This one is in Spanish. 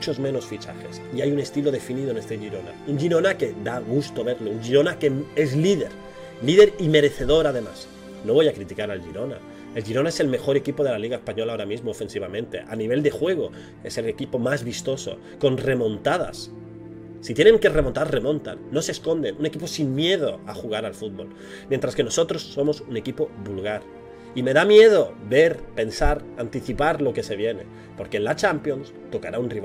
menos fichajes y hay un estilo definido en este Girona. Un Girona que da gusto verlo, un Girona que es líder, líder y merecedor además. No voy a criticar al Girona. El Girona es el mejor equipo de la Liga Española ahora mismo ofensivamente. A nivel de juego es el equipo más vistoso, con remontadas. Si tienen que remontar, remontan. No se esconden. Un equipo sin miedo a jugar al fútbol. Mientras que nosotros somos un equipo vulgar, y me da miedo ver, pensar, anticipar lo que se viene. Porque en la Champions tocará un rival